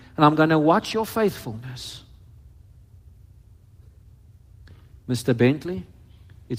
and I'm going to watch your faithfulness. Mr. Bentley, it's